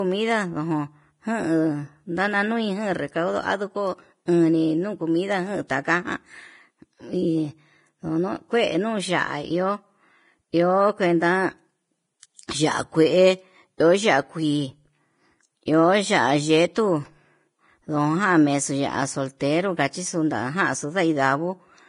comida, nuu ndananui jan recaudo anduku oni no'o comida ján ndaka iin no kue nuu ya'á iho iho kuenta ya'a kue iho ya'a kuii iho ya'á yetuu ndoján mexuu ya'a xuu tenro kachi xuu na'a naxu ndeidavo